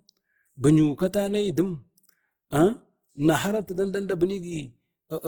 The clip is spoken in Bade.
biyu ka tamedum eh na har atuda bunigi